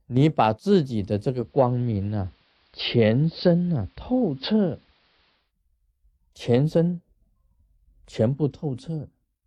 你把自己的这个光明呢，全身啊透彻，全身。全部透彻